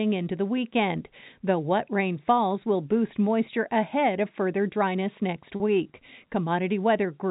into the weekend, though what rain falls will boost moisture ahead of further dryness next week, Commodity Weather